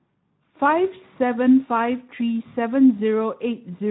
five seven five three seven zero eight zero